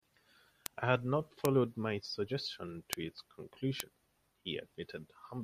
"I had not followed my suggestion to its conclusion," he admitted humbly.